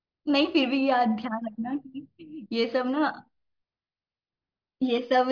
नहीं फिर भी याद ध्यान रखना कि ये सब ना ये सब